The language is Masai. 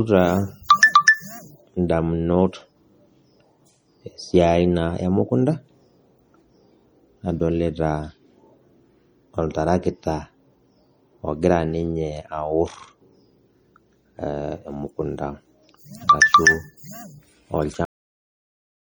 taa ndamunot esiai na emukunda nadolta oltarakita ogira ninye aor emukunda arashu olchamba